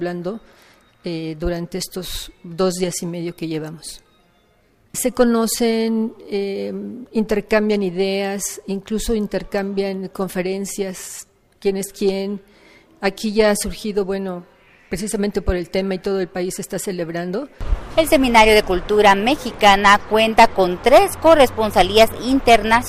hablando eh, durante estos dos días y medio que llevamos. Se conocen, eh, intercambian ideas, incluso intercambian conferencias, quién es quién. Aquí ya ha surgido, bueno, precisamente por el tema y todo el país está celebrando. El Seminario de Cultura Mexicana cuenta con tres corresponsalías internacionales,